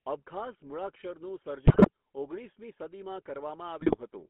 અબખાઝ મૂળાક્ષરનું સર્જન ઓગણીસમી સદીમાં કરવામાં આવ્યું હતું.